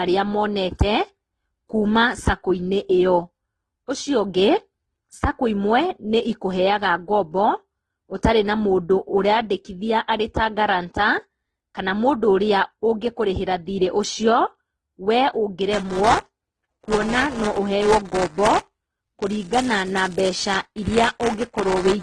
marĩa monete kũma Sacco ĩnĩ ĩyo . Ũcio ũngĩ Sacco ĩmwe nĩ ikuheaga ngombo ũtarĩ na mũndũ ũrandĩkithia arĩ ta guarantor kana mũndũ ũrĩa ũngĩkũrĩhĩra thĩrĩ ũcio we ũngĩremwo, kũona no ũheywo ngombo kũrĩngana na mbeca irĩa ũngĩkorwo